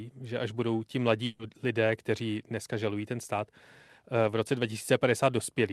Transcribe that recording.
že až budou ti mladí lidé, kteří dneska žalují ten stát, eh, v roce 2050 dospělí,